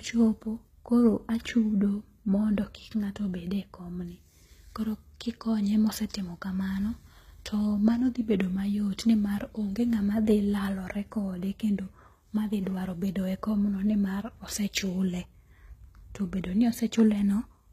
ochopo koro achudo mondo kik ng'ato bede komni. Koro kikonye mosetimo kamano to mano dhi bedo mayot nimar onge ng'ama dhi larore kendo kendo madhidwaro bedo e komni nimar ose chule. Tobedo ni osechule no,